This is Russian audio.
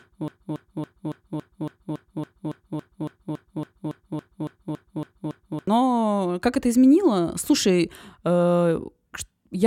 Но как это изменило? Слушай, э, я